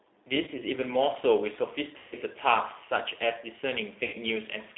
this is even more so with sophisticated tasks such as discerning fake news and